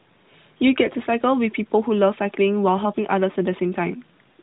you get to cycle with people who love cycling while helping others at the same time